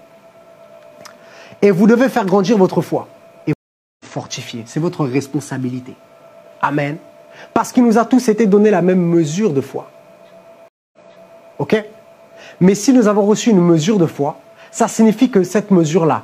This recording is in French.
Et vous devez faire grandir votre foi et fortifier. C'est votre responsabilité. Amen. Parce qu'il nous a tous été donné la même mesure de foi. OK Mais si nous avons reçu une mesure de foi, ça signifie que cette mesure-là,